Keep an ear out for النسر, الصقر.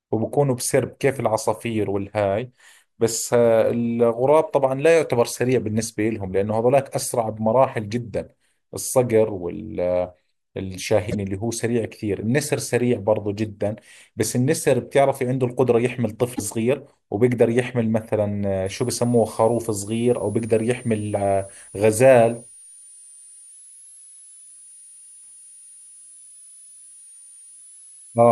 وبكونوا بسرب كيف العصافير والهاي بس آه، الغراب طبعا لا يعتبر سريع بالنسبة لهم لأنه هذولاك أسرع بمراحل جدا الصقر والشاهين اللي هو سريع كثير النسر سريع برضو جدا بس النسر بتعرفي عنده القدرة يحمل طفل صغير وبيقدر يحمل مثلا آه، شو بسموه خروف صغير أو بيقدر يحمل آه، غزال